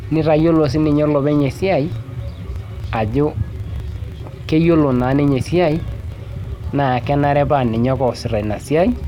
nitayiolo sinye olopeny esiai ajo keyiolo esiai na kenare pa ninye ake oasita enasiai